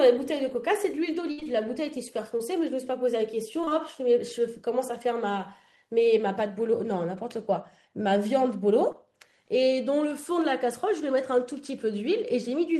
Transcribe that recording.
les bouteilles de coca, c'est de l'huile d'olive. La bouteille était super foncée, mais je ne me suis pas posé la question. Hop, je, fais mes- je commence à faire ma, mes- ma pâte bolo, non, n'importe quoi, ma viande bolo. Et dans le fond de la casserole, je vais mettre un tout petit peu d'huile et j'ai mis du